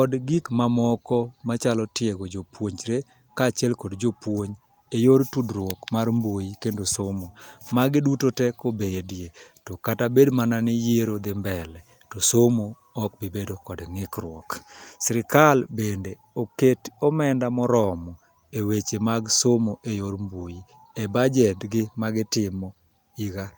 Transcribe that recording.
kod gikmamoko machalo tiego jopuonjre kaachiel kod jopuonj e yor tudruok mar mbui kendo somo magi duto te kobedie to kata bed mana ni yiero dhi mbele to somo okbibedo gi ng'ikruok. Sirikal bende oket omenda moromo e weche mag somo e yor mbui e bajedgi magitimo higa